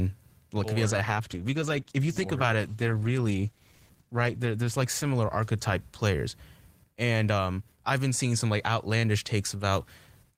like Lord. because I have to because like if you think Lord. about it, they're really right. there's like similar archetype players. And um, I've been seeing some like outlandish takes about